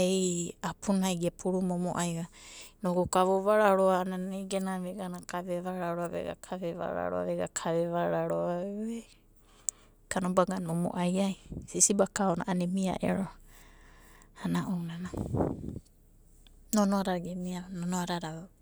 ei apunai gepuru momo'aiva inoku ka vovararoa no ana egenana vega ka vevararoa vega ka vevararoa. I kanobagana mai ia sisibakaona emia erova ana ounanai nonoa dada